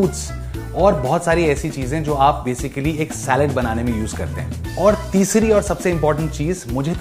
fruits और बहुत सारी ऐसी चीज़ें जो आप बेसिकली एक सैलड बनाने में यूज़ करते हैं और तीसरी और सबसे इंपॉर्टेंट चीज़ मुझे तो